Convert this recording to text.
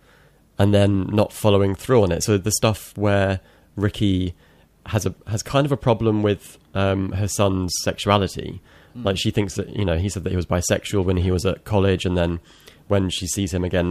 and then not following through on it. So the stuff where Ricki has a has kind of a problem with um, her son's sexuality. Mm. Like she thinks that you know he said that he was bisexual when he was at college, and then when she sees him again